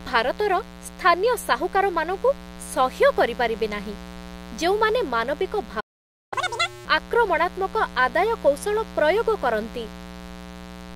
ଭାରତର ସ୍ଥାନୀୟ ସାହୁକାରମାନଙ୍କୁ ସହ୍ୟ କରିପାରିବି ନାହିଁ, ଯେଉଁମାନେ ମାନବିକ ଭାବନା ବିନା ଆକ୍ରମଣାତ୍ମକ ଆଦାୟ କୌଶଳ ପ୍ରୟୋଗ କରନ୍ତି